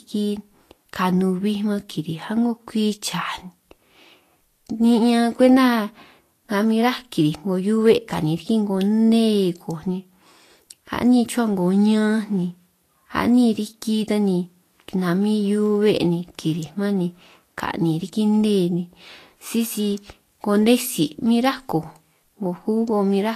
riki ka nubij man kirij a'ngo kwi chaj, ni'ñan kwenta ka min ráj kirij 'ngo hiu'be' ka'nin riki 'ngo nne kooj ni ka'nin chuhua 'ngo ñanj ni, a'nin riki ta ni namin hiu'be' ni kirij man ni ka'nin riki nne ni, sisi 'ngo nne tsi' min ráj kooj 'ngo jugo min ráj